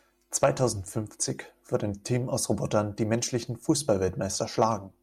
Zweitausendfünfzig wird ein Team aus Robotern die menschlichen Fußballweltmeister schlagen.